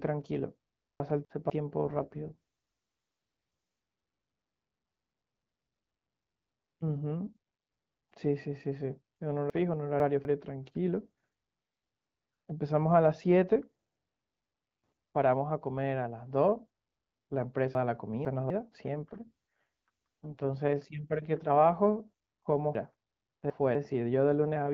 tranquilo. Se pasa el tiempo rápido. Ujú. Sí, sí, sí, sí. Es un horario fijo, un horario tranquilo. Empezamos a las 7, paramos a comer a las 2. La empresa nos da la comida, siempre. Entonces, siempre que trabajo, como fuera. Es decir, yo de lunes a